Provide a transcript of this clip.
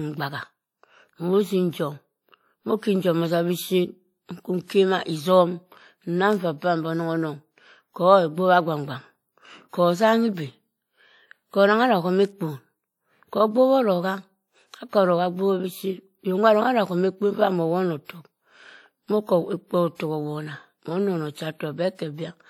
mgbaha mosinjum. Mokinjum ossah biship. Nkwu nkema isom nnang vaa pam imbi onong onong. kho e gbobha agbang gbang, khor zanghi tbu khor rongha adah homa ekpon. khor gbobha orongha akah oroha agbobhi biship. Oyok nwa rong adah khoma ekpon ffa mowonotok. Mokotok owona, mo nona ochatok veh kha byah.